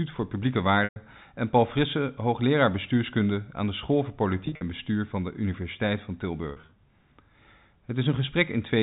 voor Publieke Waarden en Paul Frisse, hoogleraar bestuurskunde aan de School voor Politiek en Bestuur van de Universiteit van Tilburg. Het is een gesprek in twee